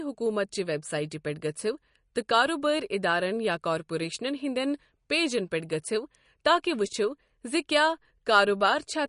حکوٗمتچہِ web سائٹہِ پٮ۪ٹھ گژھِو تہٕ کاربٲرۍ اِدارَن یا کارپوریشنَن ہٕنٛدٮ۪ن پیجَن پٮ۪ٹھ گژھِو تاکہِ ؤچھِو زِ کیا کاربار چھَ